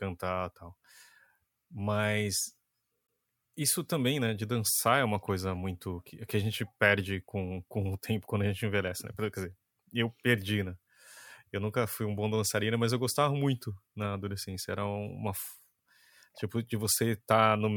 cantar tal. Mas isso também, né, de dançar é uma coisa muito que, que a gente perde com, com o tempo quando a gente envelhece, né? Quer dizer, eu perdi, né? Eu nunca fui um bom dançarino, mas eu gostava muito na adolescência. Era uma. Tipo, de você estar tá no